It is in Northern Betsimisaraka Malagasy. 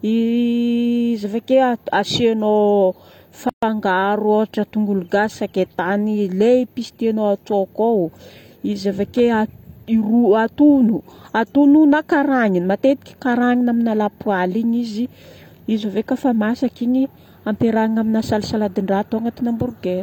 I izy avake asiagnao fangaro ôhatra tongolo gasy, sakaitany, lay episy tianao atao akao. Izy avake a iro- atono. Atono na karagnina. Matetiky karagnina amina lapoaly igny izy. Izy ave kafa masaka igny, ampiarahagna amina salasaladin-draha, atao agnatina hamburger.